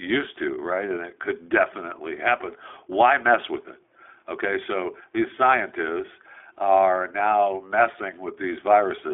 used to, right? And it could definitely happen. Why mess with it? Okay, so these scientists are now messing with these viruses